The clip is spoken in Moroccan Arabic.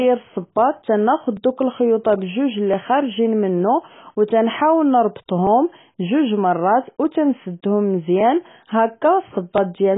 الصباط تناخد دوك الخيوطة بجوج اللي خارجين منه كنربطوهم جوج مرات و كنسدهم مزيان هكا الصباط ديالنا